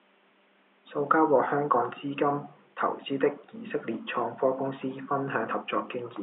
數家獲香港資金投資的以色列創科公司分享合作經